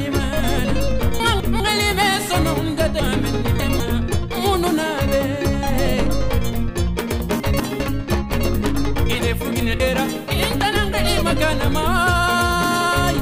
ma mangali me sonu ndate ma menima munu na be ine te fugera ine kana mai